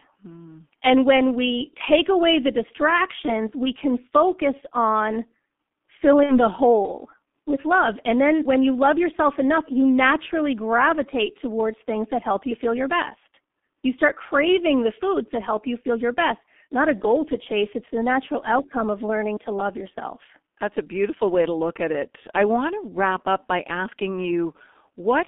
Mm. And when we take away the distractions, we can focus on filling the hole with love. And then when you love yourself enough, you naturally gravitate towards things that help you feel your best. You start craving the foods that help you feel your best. Not a goal to chase, it's the natural outcome of learning to love yourself. That's a beautiful way to look at it. I want to wrap up by asking you what